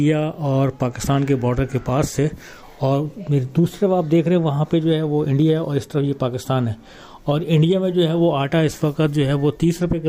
और पाकिस्तान के बॉर्डर के पास से और मेरे दूसरे आप देख रहे हैं वहाँ पे जो है वो इंडिया है और इस तरफ ये पाकिस्तान है और इंडिया में जो है वो आटा इस वक्त जो है वो तीस रुपये